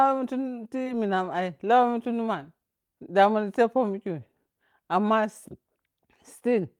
mun ti minan ai, lawemun ti numan da muri teppo mikeu amma still